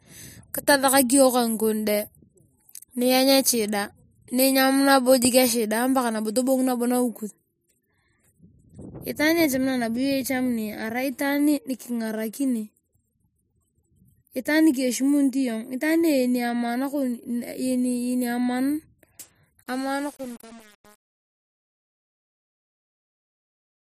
kitasakak yong ka ngikon de nianyu eshida. Ninyan nabo jik echida paka nabo tobong nawi kus itaan niechamakina nabo iyong ichamuni arai itaan nikingarikini itaan nieshimunit yong. itaan nuyeni amaan kon. Eyeni amaan kong kama abeni eyeni ibere eyeni amar eyei